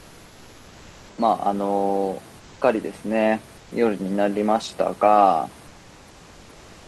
まあ、あのーすっかりですね、夜になりましたが、